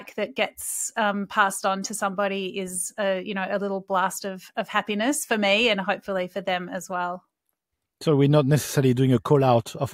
that gets um, passed on to somebody is a you know a little blast of of happiness for me and hopefully for them as well. So we're not necessarily doing a call out of